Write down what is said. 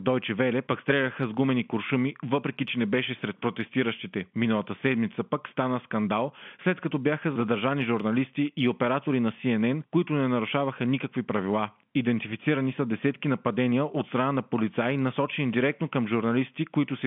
Deutsche Welle пък стреляха с гумени куршуми, въпреки че не беше сред протестиращите. Миналата седмица пък стана скандал, след като бяха задържани журналисти и оператори на CNN, които не нарушаваха никакви правила. Идентифицирани са десетки нападения от страна на полицаи, насочени директно към журналисти, които си